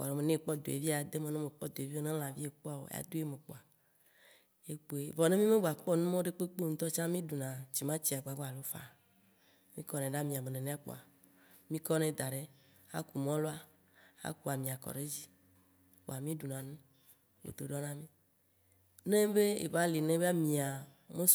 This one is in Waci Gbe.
ɖe eme, ne ekpɔ dɔevi ade me, ne mekpɔ dɔevi o ne lãvi ekpɔ ade me kpoa, ye kpoe voa ne mì me gbakpɔ nu mawo be ɖekpekpe o tsã, mì ɖuna tsimatsia gbagbalo faa. Mì kɔnɛ ɖe amia me nenea kpoa, mikɔnɛ da ɖɛ, aku mɔlua, aku amìa kɔ ɖe edzi kpoa mì ɖuna ƒodo ɖɔ na mì. Ne nye be eva li ne yeva amia me